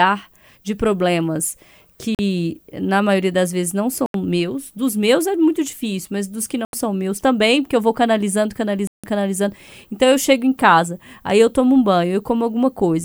de problemas que, na maioria das vezes, não são meus. Dos meus é muito difícil, mas dos que não são meus também, porque eu vou canalizando, canalizando, canalizando. Então, eu chego em casa, aí eu tomo um banho, eu como alguma coisa.